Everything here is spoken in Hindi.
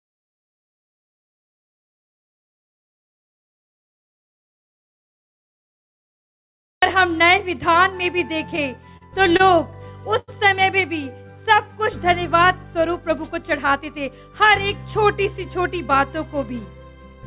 अगर हम नए विधान में भी देखें तो लोग उस समय में भी सब कुछ धन्यवाद स्वरूप प्रभु को चढ़ाते थे हर एक छोटी सी छोटी बातों को भी